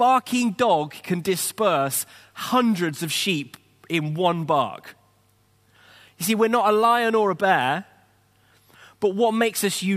barking dog can disperse hundreds of sheep in one bark. You see, we're not a lion or a bear, but what makes us